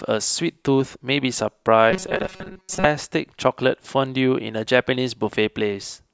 a sweet tooth may be surprised at a fantastic chocolate fondue in a Japanese buffet place